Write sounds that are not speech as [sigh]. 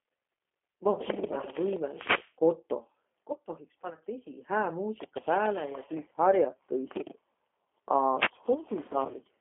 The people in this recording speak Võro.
Maq [noise] kimmähe võimõlnuq kotoh. Kotoh iks panõt esiq hää muusiga [noise] pääle ja [noise] tiit har'otuisi. A spordisaalih, [noise]